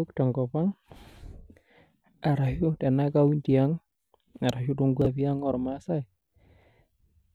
tenkop ang', arashu tena counti ang', arashu toonkoapin ang' olmaasae.